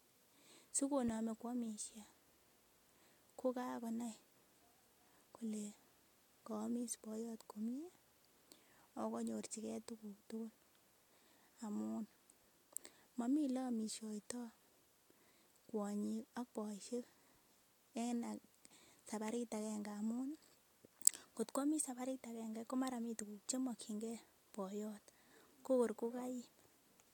sikonami kwamishe kokakonai Kole kayamis boyot komie akokanyorchigei Tuguk tugul amun mamii oleyamishoitoi kwanyik ak baishek en sabarit agenge amun kotkwamis sabarit agenge komara mi tuguk chemakingei boyot kokor kokaim